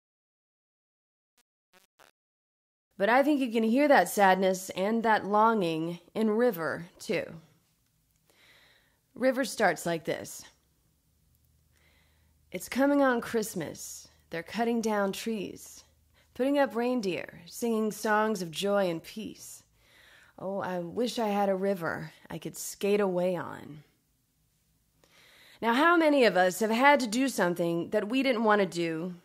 of her daughter and how sad that made her. But I think you can hear that sadness and that longing in River, too. River starts like this It's coming on Christmas. They're cutting down trees, putting up reindeer, singing songs of joy and peace. Oh, I wish I had a river I could skate away on. Now, how many of us have had to do something that we didn't want to do,